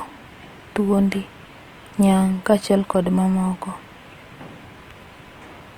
thuondi, nyang' kachiel kod mamoko